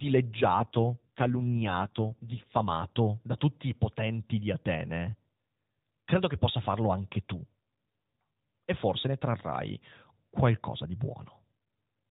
dileggiato, calunniato, diffamato da tutti i potenti di Atene, credo che possa farlo anche tu. E forse ne trarrai qualcosa di buono.